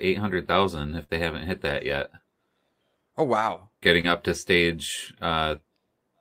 800,000 if they haven't hit that yet. Oh, wow. Getting up to stage uh,